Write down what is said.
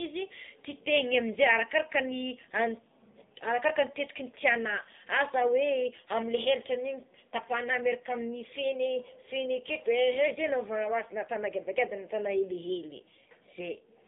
izy tetehiny amizay arakaraka ny arakaraka ny tetiky tiana, asa ho amle helatrany igny tapahana miaraka amin'ny feny feny aketo ehe ze anaovanao azy na ataonao ngedangeda na ataonao helihely.